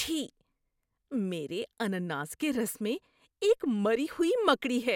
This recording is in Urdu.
چھی! میرے انناس کے رس میں ایک مری ہوئی مکڑی ہے۔